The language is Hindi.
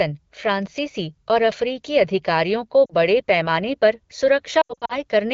फ्रांसीसी और अफ्रीकी अधिकारियों को बड़े पैमाने पर सुरक्षा उपाय करने